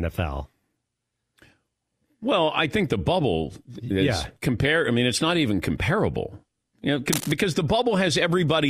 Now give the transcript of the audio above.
NFL? Well, I think the bubble is yeah. compare. I mean, it's not even comparable. You know, because the bubble has everybody